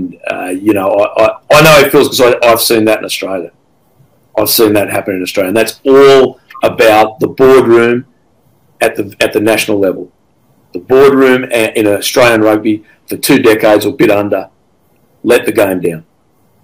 uh, you know, I, I, I, know it feels because I've seen that in Australia. I've seen that happen in Australia. And that's all about the boardroom at the, at the national level. The boardroom in Australian rugby for two decades or bit under let the game down.